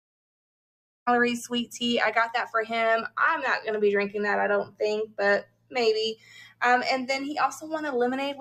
calorie sweet tea. I got that for him. I'm not going to be drinking that, I don't think, but maybe. Um, and then he also wanted lemonade